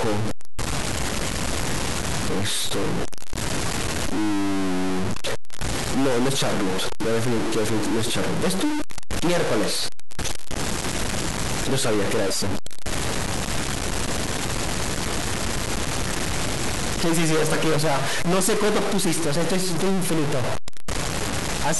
Esto. mm, no, no es Charlotte. Ya defini- ya definitivamente no es Charlotte. ¿Esto? Miércoles. Yo sabía que era ese. Sí, sí, sí, hasta aquí. O sea, no sé cuántos pusiste. O sea, esto es, esto es infinito. Así